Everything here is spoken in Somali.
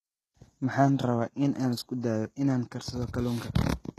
Waxaan rabaa in aan isku dayo in aan karsado kalluunka